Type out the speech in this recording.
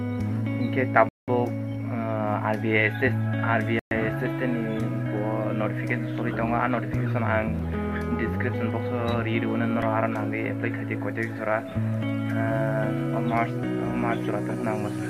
ini tabok RBI rbs, RBI assist ini eh, notification sorry tong notification ang description box read unan orang aran apply khati कोई भी थोड़ा अमार अमार थोड़ा तो ना मुझे